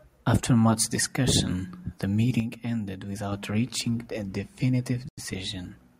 After much discussion, the meeting ended without reaching a definitive decision.